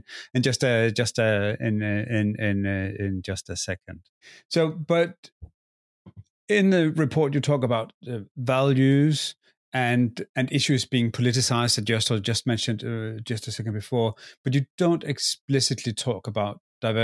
in just a just a in in in uh, in just a second. So, but in the report you talk about uh, values and and issues being politicized that just I just mentioned uh, just a second before, but you don't explicitly talk about